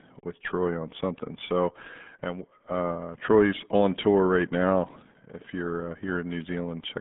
with Troy on something. So, and uh, Troy's on tour right now. If you're uh, here in New Zealand, check